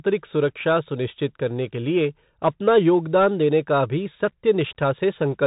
आंतरिक सुरक्षा सुनिश्चित करने के लिए अपना योगदान देने का भी सत्यनिष्ठा से संकल्प